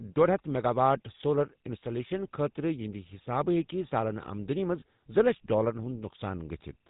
ڈۄڈ یتھ megawatt solar installation خٲطرٕ ، یِہنٛدِ حسابہٕ ہیٚکہِ سالانہ آمدنی منز زٕ لچھَ ڈالر ہُنٛد نۄقصان گٔژھِتھ۔